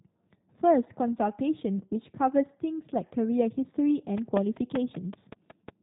first consultation which covers things like career history and qualifications